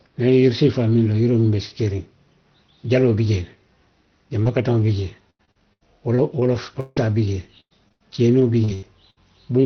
Nŋa yiri siifaa miŋ loŋ, yiroo miŋ be keeriŋ. Jaloo bi jee le, janbakataŋo bi jee, wolo, wolo, wolosaa bi jee, keenoo bi jee,